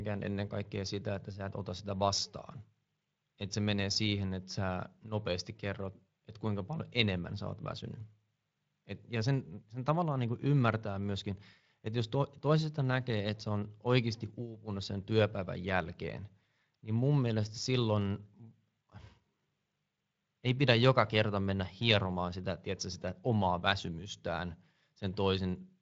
ennen kaikkea sitä, että sä et ota sitä vastaan että se menee siihen, että sä nopeasti kerrot, että kuinka paljon enemmän sä oot väsynyt. Et, ja sen, sen tavallaan niin kuin ymmärtää myöskin, että jos to, toisesta näkee, että se on oikeasti uupunut sen työpäivän jälkeen, niin mun mielestä silloin ei pidä joka kerta mennä hieromaan sitä, tiedätkö, sitä omaa väsymystään sen toisen